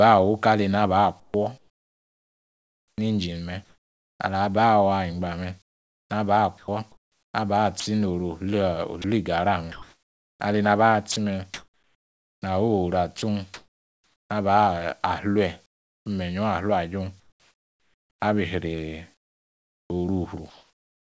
ba'awa ‘ nikali naba kwor ni engine me. Anaba’ wey gbame. naba kwor naba tsi noru u- gari ame anɛba tsime. naba tsi noru li- gari ame anɛba tsime. na woru atsun naba flare. awu meiyio aflare ajun abi ri oru'fru.